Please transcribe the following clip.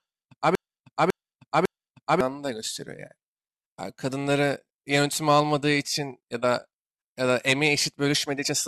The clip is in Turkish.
kırılganlığını da gösteriyor yani. Ha, Kadınları yönetime almadığı için ya da ya da emeği eşit bölüşmediği için